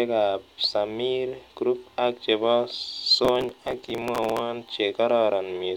sameeer group ak che po sony ak imwawon che kararon